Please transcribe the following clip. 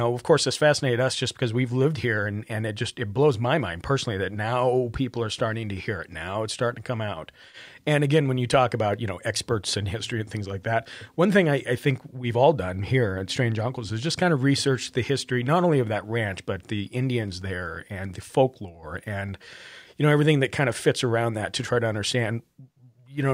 know, of course, this fascinated us just because we've lived here, and, and it just it blows my mind personally that now people are starting to hear it. Now it's starting to come out. And again, when you talk about you know experts in history and things like that, one thing I, I think we've all done here at Strange Uncles is just kind of research the history not only of that ranch but the Indians there and the folklore and you know everything that kind of fits around that to try to understand you know